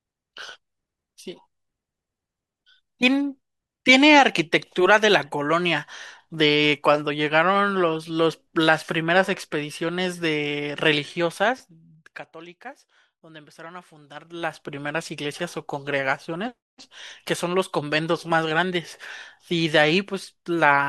sí. Tien- Tiene arquitectura de la colonia, de cuando llegaron los, los, las primeras expediciones de religiosas católicas, donde empezaron a fundar las primeras iglesias o congregaciones que son los conventos más grandes. Y de ahí, pues, la,